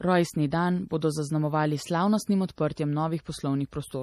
Rojstni dan bodo zaznamovali s slavnostnim odprtjem novih poslovnih prostorov.